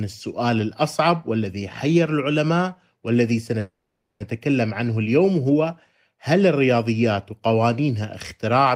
السؤال الأصعب والذي حير العلماء والذي سنتكلم عنه اليوم هو هل الرياضيات وقوانينها اختراع